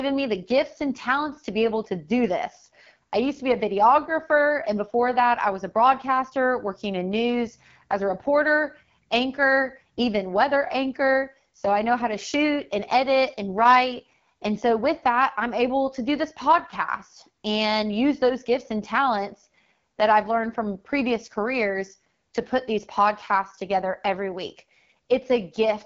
given me the gifts and talents to be able to do this. I used to be a videographer, and before that, I was a broadcaster working in news as a reporter, anchor, even weather anchor. So I know how to shoot and edit and write. And so, with that, I'm able to do this podcast and use those gifts and talents that I've learned from previous careers to put these podcasts together every week. It's a gift